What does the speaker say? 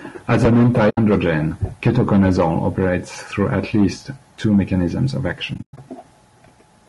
As an antiandrogen, ketoconazole operates through at least two mechanisms of action.